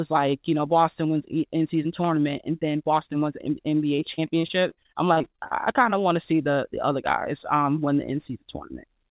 like, you know, Boston wins in season tournament and then Boston wins NBA championship. I'm like, I kind of want to see the, the other guys um, win the in season tournament.